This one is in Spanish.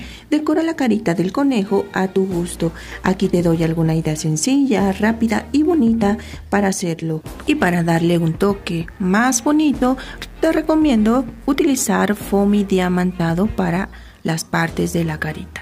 decora la carita del conejo a tu gusto. Aquí te doy alguna idea sencilla, rápida y bonita para hacerlo. Y para darle un toque más bonito, te recomiendo utilizar foamy diamantado para las partes de la carita.